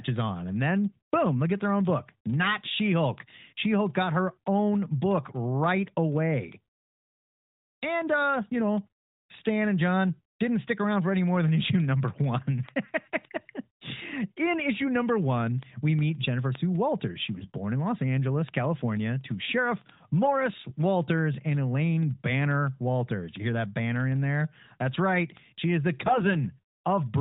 catches on. And then, boom, they get their own book. Not She Hulk. She Hulk got her own book right away. And, uh, you know, Stan and John didn't stick around for any more than issue number one. In issue number one, we meet Jennifer Sue Walters. She was born in Los Angeles, California, to Sheriff Morris Walters and Elaine Banner Walters. You hear that banner in there? That's right. She is the cousin of